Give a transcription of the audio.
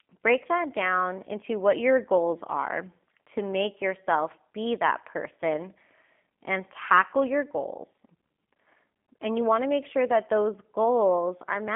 break that down into what your goals are to make yourself be that person and tackle your goals. And you want to make sure that those goals are